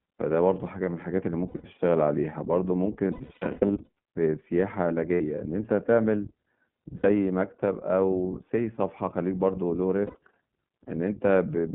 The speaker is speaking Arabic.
فده برضو حاجة من الحاجات اللي ممكن تشتغل عليها برضو ممكن تشتغل في سياحة علاجية ان انت تعمل زي مكتب او سي صفحة خليك برضو لو ريسك ان انت ب-